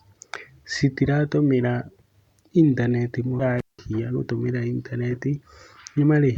citiratũmĩra intaneti mũno cirarĩhia gũtũmira intaneti, ni marĩhi